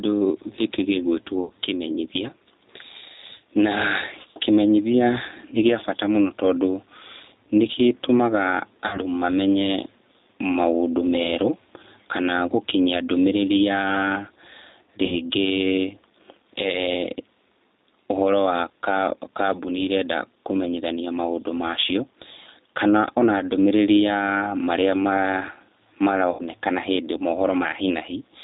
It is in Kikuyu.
gĩkĩ gĩgwĩtwo kĩmenyithia, na kĩmenyithia nĩ kĩa bata mũno, tondũ nĩgĩtũmaga mamenye maũndũ merũ kana gũkinyia ndũmĩrĩri ya rĩngĩ ũhoro wa kambũni irenda kũmenyithania maũndũ macio. Kana ona ndũmĩrĩri ya marĩa maronekana hĩndĩ mohoro ma hi na hi.